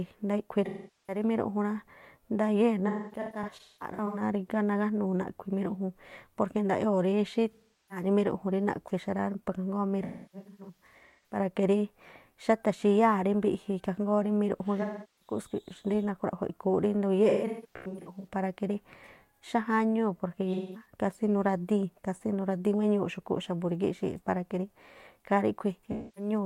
naꞌkhui̱ miruꞌjun rá, ndayée̱ꞌ náá rígá xaxtaaꞌ rá o̱ náá rígá nagájnuu naꞌkhui̱ miruꞌjun porque ndaꞌyoo̱ꞌ rí xítha̱yaa̱ rí miruꞌjun rí naꞌkhui̱ xa rá, ikha jngóó miruꞌjun igánuu̱ murí xátha̱xíyáa ̱ rí mbiꞌji ikha jngóó rí miruꞌjun tsii̱ꞌ rí nakhruaꞌjo̱ ikhúún rí nduyéꞌ rí naꞌphi̱ miruꞌjun para que rí xájáñúu̱ porque casi nuradíi̱n kasí nuradíín wéñuu xu̱kúꞌ xa̱bu̱ rígíꞌ xii̱ꞌ para que rí ikhaa ríꞌkhui̱ imbáñúu̱